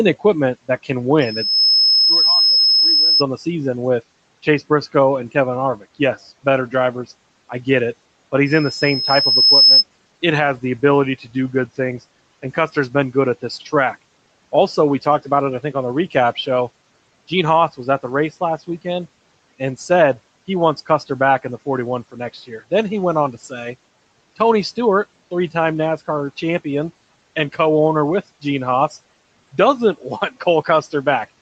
equipment that can win. It's Stewart-Haas has three wins on the season with Chase Briscoe and Kevin Harvick. Yes, better drivers. I get it. But he's in the same type of equipment. It has the ability to do good things. And Custer's been good at this track. Also, we talked about it, I think, on the recap show. Gene Haas was at the race last weekend and said he wants Custer back in the 41 for next year. Then he went on to say Tony Stewart, three time NASCAR champion and co owner with Gene Haas, doesn't want Cole Custer back.